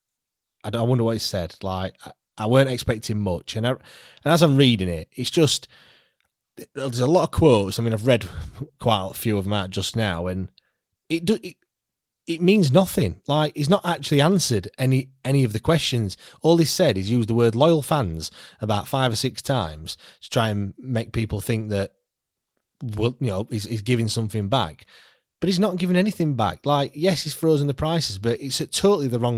I, wonder what he said. Like I, weren't expecting much, and I, and as I'm reading it, it's just there's a lot of quotes. I mean, I've read quite a few of them out just now, and it, do, it means nothing. Like he's not actually answered any any of the questions. All he said is used the word loyal fans about five or six times to try and make people think that well, you know, he's, he's giving something back. But he's not giving anything back. Like, yes, he's frozen the prices, but it's at totally the wrong